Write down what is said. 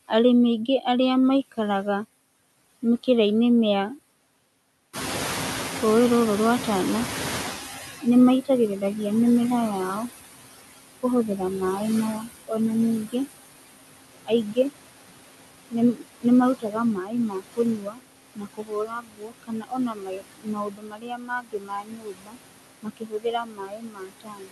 arĩmi aingĩ arĩa maikaraga mĩkĩrainĩ ya rũĩ rũrũ rwa Tana, nĩmaitagĩrĩria mĩmera yao kũhũthĩra maĩ maya ona ningĩ, aingĩ nĩ nĩmarutaga maĩ makũnyua, na kũhũra nguo kana ona ma maũndũ marĩa mangĩ ma nyũmba, makĩhũthĩra maĩ ma Tana.